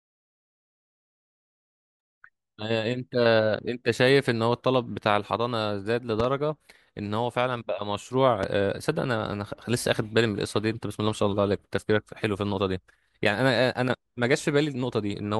آه، انت انت شايف ان هو الطلب بتاع الحضانه زاد لدرجه ان هو فعلا بقى مشروع آه، صدق انا انا خ- لسه اخد بالي من القصه دي انت بسم الله ما شاء الله عليك تفكيرك حلو في النقطه دي يعني انا آه، انا ما جاش في بالي النقطه دي ان هو